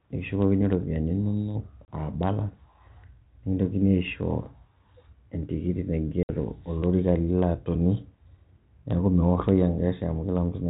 nekishukokini ropiani inonok a balance, nekintokini aisho entikiti naigero olorika lilo atonyie neeku meoroi eng'ari amu kila mtu